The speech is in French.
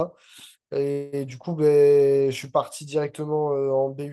Et du coup, ben, je suis parti directement euh, en